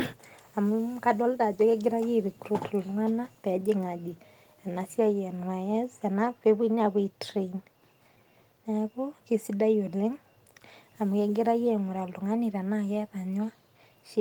amu kadolta ajo egirai ai recruit iltung'anak pejing' aji, enasiai e NYS ena, pepoi naa apuo ai train. Neeku, kesidai oleng amu egirai aing'uraa oltung'ani tenaa keeta nyoo,